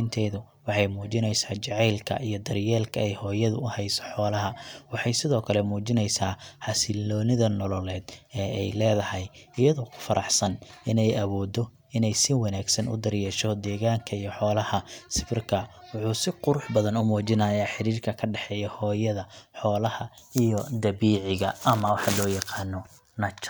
waxay mujineysa jacelk iyo daryelka aya hoyadu uxayso holaaxa, waxay Sidhokale ay mujineysaa, xasilonida nololed, ee ay ledaxay, iyado kufaraxsan inay awodo inay si wanagsan u daryesho deganka iyo xolaha, siwirka muxu si qurux badan, umujinaya xirika kadaxeyo hoyada, xolaha iyo dabeciga, ama waxa loyaqano natural.